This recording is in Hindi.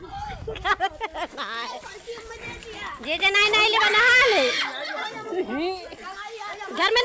था जे जे नाई नाई बना ले